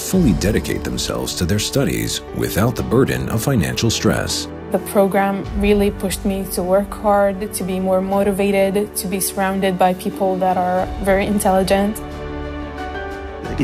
fully dedicate themselves to their studies without the burden of financial stress. The program really pushed me to work hard, to be more motivated, to be surrounded by people that are very intelligent.